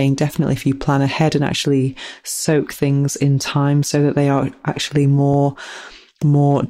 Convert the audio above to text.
definitely if you plan ahead and actually soak things in time so that they are actually more more